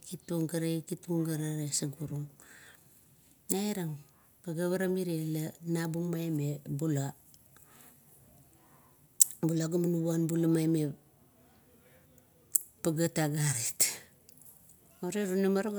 tung, ga rekikitung, nai rang pageap ara mirie lanabung maime ga bula. Bula la gaman vanbula maime pagat agarit. Pa tunum ara